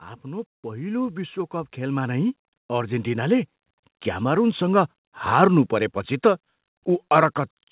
आफ्नो पहिलो विश्वकप खेलमा नै अर्जेन्टिनाले क्यामरुनसँग हार्नुपरेपछि त ऊ अरकच्च